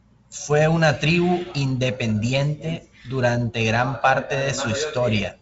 Fue una tribu independiente durante gran parte de su historia.